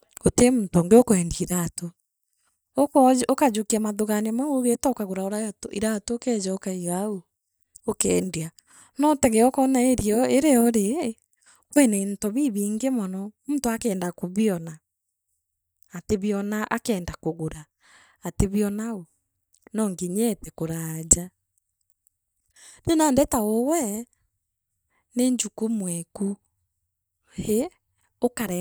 Guti muntu angi ukwendia iratu, ukooja ukajukia mathiganio mau ugreta ukagura oratu iraatu ukeeja ukaga au ukeendia. Noutege uko area oo iria uuri kwina into bibiingi mono muntu akeenda kubiona, atibiona akeenda kugura akeenda kugura atibiona au noo ngirya eete kuraaja riu nandi jaa ugwe ni njukumu eku ii akane